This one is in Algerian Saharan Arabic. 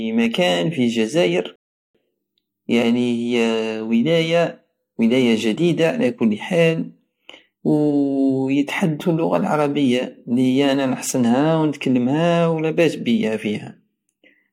مكان في الجزائر يعني هي ولاية ولاية جديدة على كل حال ويدحدتو اللغة العربية الي هي انا نحسنها ونتكلمها ولاباس بيا فيها